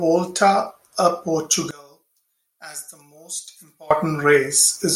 "Volta a Portugal" as the most important race, is